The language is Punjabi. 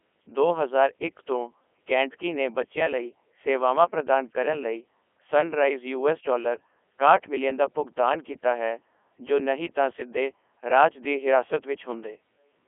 ਦੋ ਹਜ਼ਾਰ ਇੱਕ ਤੋਂ, ਕੈਂਟਕੀ ਨੇ ਬੱਚਿਆਂ ਲਈ ਸੇਵਾਵਾਂ ਪ੍ਰਦਾਨ ਕਰਨ ਲਈ ਸਨਰਾਈਜ਼ ਯੂ.ਐੱਸ. $61 ਮਿਲੀਅਨ ਦਾ ਭੁਗਤਾਨ ਕੀਤਾ ਹੈ ਜੋ ਨਹੀਂ ਤਾਂ ਸਿੱਧੇ ਰਾਜ ਦੀ ਹਿਰਾਸਤ ਵਿੱਚ ਹੁੰਦੇ।